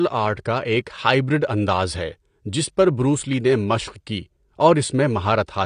art کا ایک hybrid انداز ہے جس پر بروس لی نے مشق کی اور اس میں مہارت